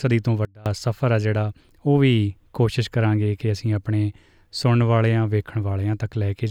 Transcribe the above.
ਸਦੀ ਤੋਂ ਵੱਡਾ ਸਫ਼ਰ ਆ ਜਿਹੜਾ ਉਹ ਵੀ ਕੋਸ਼ਿਸ਼ ਕਰਾਂਗੇ ਕਿ ਅਸੀਂ ਆਪਣੇ ਸੁਣਨ ਵਾਲਿਆਂ ਵੇਖਣ ਵਾਲਿਆਂ ਤੱਕ ਲੈ ਕੇ